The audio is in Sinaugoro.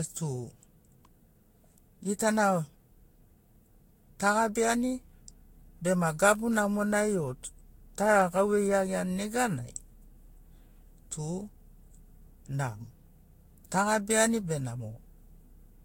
tu moga au geregagu ai tu bakirani mai moni barauna maiga tu au gegu kiragi kiragi dagarana guba vere tamara barau tanobarai ta asi barau moni tu barau moni bekirani dagara bova gorani vaga ilailanai ini toma magurina goi aigesina ma